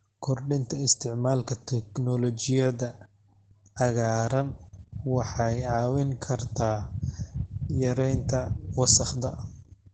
Kordhinta isticmaalka teknoolojiyada cagaaran waxay caawin kartaa yareynta wasakhda.